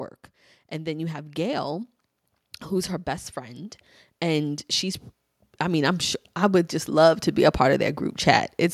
work. And then you have Gayle, who's her best friend, and she's I mean, I'm sure I would just love to be a part of that group chat. It's